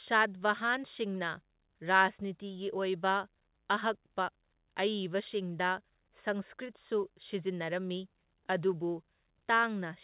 ꯁꯥꯠꯕꯍꯥꯟꯁꯤꯡꯅ ꯔꯥꯖꯅꯤꯇꯤꯒꯤ ꯑꯣꯏꯕ ꯑꯍꯛꯄ ꯑꯏꯕꯁꯤꯡꯗ ꯁꯪꯁꯀ꯭ꯔꯤꯠꯁꯨ ꯁꯤꯖꯤꯟꯅꯔꯝꯃꯤ, ꯑꯗꯨꯕꯨ ꯇꯥꯡꯅ